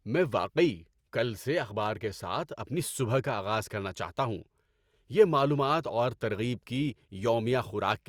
میں واقعی کل سے اخبار کے ساتھ اپنی صبح کا آغاز کرنا چاہتا ہوں۔ یہ معلومات اور ترغیب کی یومیہ خوراک کی